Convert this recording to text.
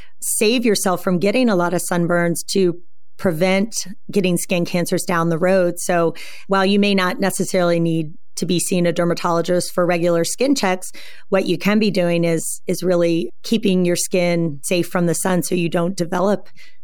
save yourself from getting a lot of sunburns, to prevent getting skin cancers down the road. So, while you may not necessarily need to be seeing a dermatologist for regular skin checks, what you can be doing is is really keeping your skin safe from the sun so you don't develop